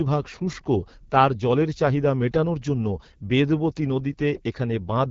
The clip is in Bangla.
শুষ্ক, তার জলের চাহিদা মেটানোর জন্য বেদবতী নদীতে এখানে বাঁধ